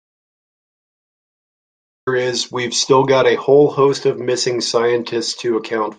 is we've still got a whole host of missing scientists to account